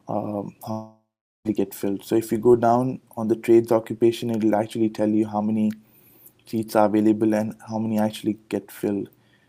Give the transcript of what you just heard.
um, how get filled. So if you go down on the trades occupation, it will actually tell you how many seats are available and how many actually get filled.